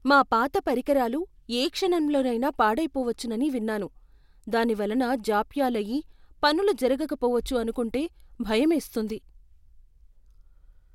మా పాత పరికరాలు ఏ క్షణంలోనైనా పాడైపోవచ్చని విన్నాను. దాని వలన జాప్యాలయ్యి, పనులు జరకపోవచ్చు అనుకుంటే భయమేస్తుంది.